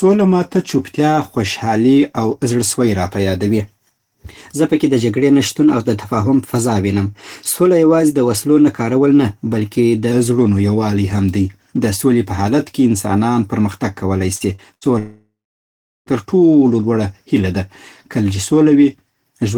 سوله ماته چوپتیا، خوشحالي او زړسوي راپه یادوي. زه پکې د جګړې نه‌شتون او د تفاهم فضا وینم. سوله یوازې د وسلو نه‌کارول نه، بلکې د زړونو یووالی هم دی. د سولې په حالت کې انسانان پرمختګ کولی سي. سوله تر ټولو لوړه هیله ده. کله چې سوله وي،